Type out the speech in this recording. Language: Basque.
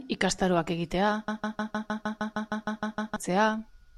ikastaroak egitea, hartzea...